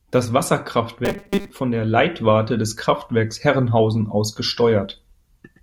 Das Wasserkraftwerk wird von der Leitwarte des Kraftwerks Herrenhausen aus gesteuert.